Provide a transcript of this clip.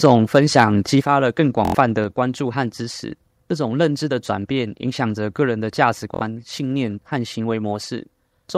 种分享激发了更广泛的关注和支持。这种认知的转变影响着个人的价值观、信念和行为模式。受